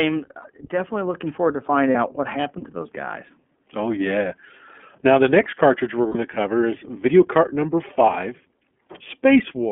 I'm definitely looking forward to find out what happened to those guys. Oh yeah. Now the next cartridge we're going to cover is video cart number five, Space